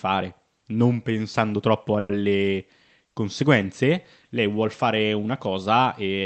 fare, non pensando troppo alle conseguenze, lei vuole fare una cosa e